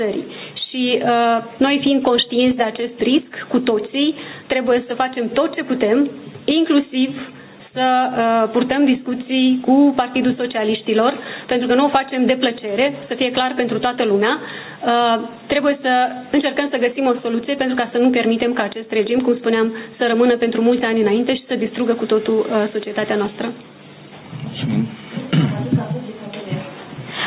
țării. Și uh, noi fiind conștienți de acest risc cu toții, trebuie să facem tot ce putem, inclusiv să uh, purtăm discuții cu Partidul Socialiștilor, pentru că nu o facem de plăcere, să fie clar pentru toată lumea. Uh, trebuie să încercăm să găsim o soluție pentru ca să nu permitem ca acest regim, cum spuneam, să rămână pentru mulți ani înainte și să distrugă cu totul uh, societatea noastră. Mulțumim.